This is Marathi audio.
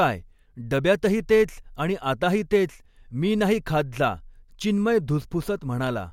काय डब्यातही तेच आणि आताही तेच, मी नाही खात जा, चिन्मय धूसफूसत म्हणाला.